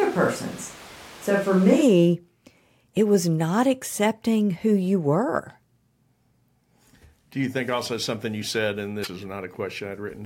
person's. So for me, it was not accepting who you were. Do you think also something you said, and this is not a question I'd written